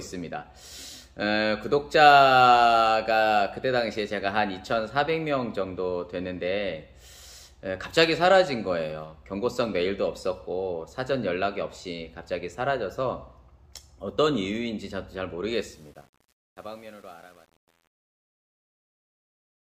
있습니다. 어, 구독자가 그때 당시에 제가 한 2,400명 정도 됐는데 어, 갑자기 사라진 거예요. 경고성 메일도 없었고 사전 연락이 없이 갑자기 사라져서 어떤 이유인지 저도 잘 모르겠습니다. 다방면으로 알아봤는데 어, 알 방법이